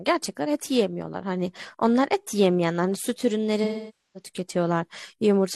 gerçekten et yiyemiyorlar. Hani onlar et yiyemeyenler. Hani süt ürünlerini tüketiyorlar. Yumurtada